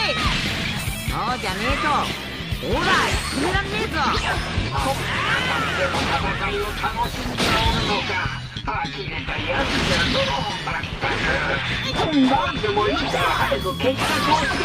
いいそうじゃねえとオーラ決めらんねえぞこっからでも戦いを楽しんでおるのか呆れたやつだろまったく何でもいいから早く決着を